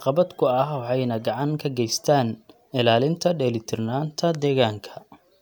caqabad ku ah waxayna gacan ka geystaan ??ilaalinta dheelitirnaanta deegaanka.